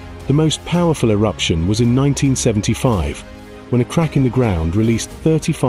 The most powerful eruption was in 1975, when a crack in the ground released 35